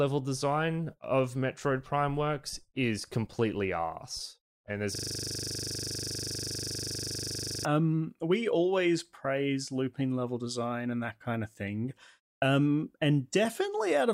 level design of Metroid Prime works is completely ass. And there's Um, we always praise looping level design and that kind of thing. Um, and definitely out